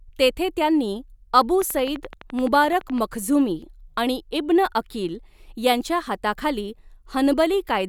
तेथे त्यांनी Abu Saeed Mubarak Makhzumi आणि इब्न अकील यांच्या हाताखाली हनबली